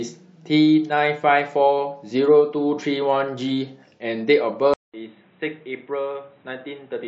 IS T nine five four Zero two three one G and Date of birth IS six April nineteen thirty